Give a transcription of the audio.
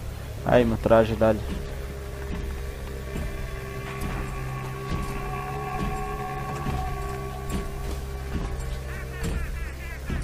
Ajmo traži dalje.